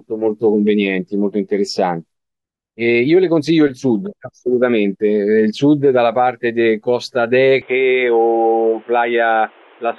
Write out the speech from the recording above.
molto convenienti, molto interessanti. E io le consiglio il sud, assolutamente. Eh, Il sud dalla parte di Costa Deche o Playa Las